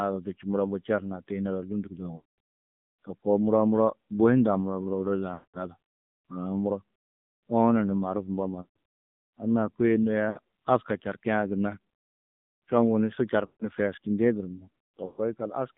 du čî. Muro mbo čer hunã tihinedã lûndurdo yugó. To koo, muro a muro bui hundã muro, ôroze-ã gunna du. Aã, muro oonu ni maaruf mbo mannu. Anna-ã kôe nû aya aska čarkiã gunna čoŋu su čarku ni feesčindĩ durumuu. To koo yikallu, aski-ĩ